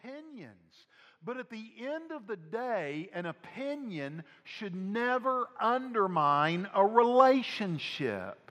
opinions. But at the end of the day, an opinion should never undermine a relationship.